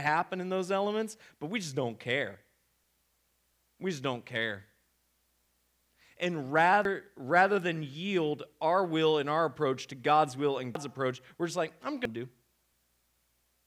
happen in those elements, but we just don't care. We just don't care. And rather, rather than yield our will and our approach to God's will and God's approach, we're just like, I'm going want to do.